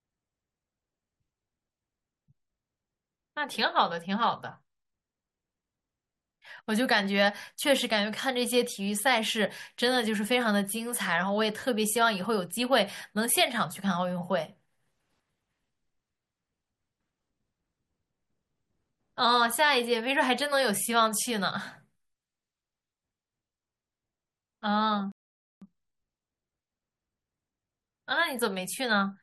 那挺好的，挺好的。我就感觉确实感觉看这些体育赛事真的就是非常的精彩，然后我也特别希望以后有机会能现场去看奥运会。嗯，下一届没准还真能有希望去呢。嗯，啊，那你怎么没去呢？